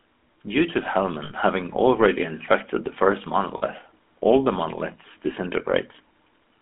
Due to Halman having already infected the first monolith, all the monoliths disintegrate.